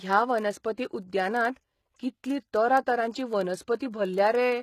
ह्या वनस्पती उद्यानांत कितली तरातरांची वनस्पती भल्ल्या रे!